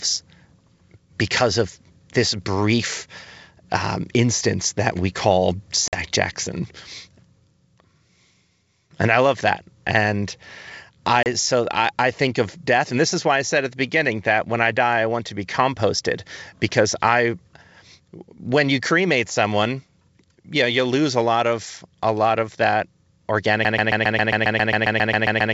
because of this brief um, instance that we call Zach Jackson. And I love that. And I so I, I think of death, and this is why I said at the beginning that when I die, I want to be composted because I, when you cremate someone, yeah, you lose a lot of a lot of that organic